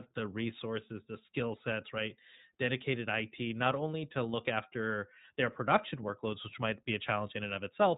the resources, the skill sets, right? Dedicated IT, not only to look after their production workloads, which might be a challenge in and of itself,